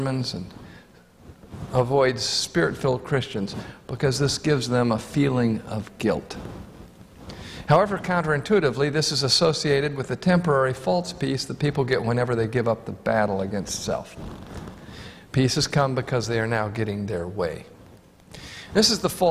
sermons, and avoids spirit filled Christians because this gives them a feeling of guilt. However counterintuitively, this is associated with the temporary false peace that people get whenever they give up the battle against self. Peace has come because they are now getting their way. This is the false